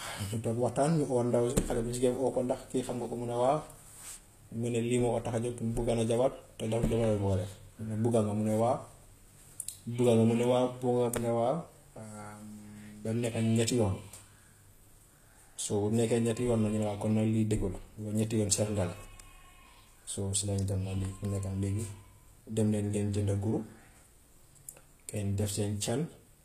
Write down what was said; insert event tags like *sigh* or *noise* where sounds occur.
ñu toog waxtaan ñu oo ndaw si xale bu jigéen oo ko ndax kii xam nga ko mu ne waaw, *noise* ñu ne lii moo ko tax a jug bugga na jabar te, *unintelligible* ñu ne bugga nga mu ne waaw, *noise* bugga nga mu ne waaw, bugga nga mu ne waaw *hesitation* ba mu nekka ñetti yoon, so ba mu nekkee *noise* ñetti yoon nag ñu ne waa kon nag lii dëgg la bii mooy ñetti yoon *unintelligible* nga la. *noise* So si lañ dem nag *noise* léegi ku nekka léegi dem leen ngeen jëndi guru, ngeen def seen can,